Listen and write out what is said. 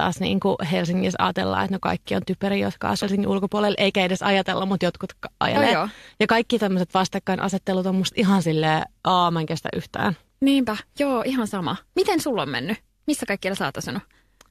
taas niin kuin Helsingissä ajatellaan, että no kaikki on typeri, jotka asuu Helsingin ulkopuolella, eikä edes ajatella, mutta jotkut ajattelee. Joo, joo. Ja kaikki tämmöiset vastakkainasettelut on musta ihan silleen, aah, mä en kestä yhtään. Niinpä, joo ihan sama. Miten sulla on mennyt? Missä kaikkialla sä oot asunut?